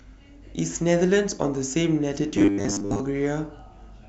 IS Netherlands on The same latitude as Bulgaria